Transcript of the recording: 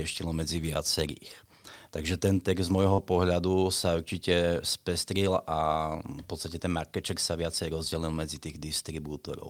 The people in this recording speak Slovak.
medzi viacerých. Takže ten text z môjho pohľadu sa určite spestril a v podstate ten marketček sa viacej rozdelil medzi tých distribútorov.